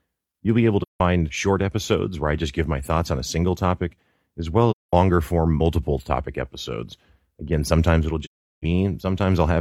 You'll be able find short episodes where I just give my thoughts on a single topic, as well longer form multiple topic episodes. Again, sometimes it'll me. Sometimes I'll have